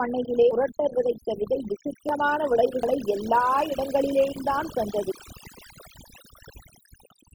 பண்ணையிலே புரட்டர் விதைத்த விதை விசித்திரமான விளைவுகளை எல்லா இடங்களிலேயும் தான் தந்தது